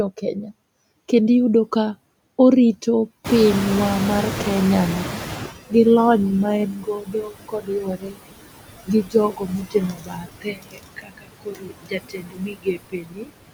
Kenya kendo iyudo ka orito pinywa mar Kenyani gi lony ma en godo koriwore gi jogo moteno bathe kaka koro jatend migepeni